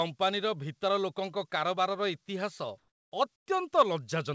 କମ୍ପାନୀର ଭିତର ଲୋକଙ୍କ କାରବାରର ଇତିହାସ ଅତ୍ୟନ୍ତ ଲଜ୍ଜାଜନକ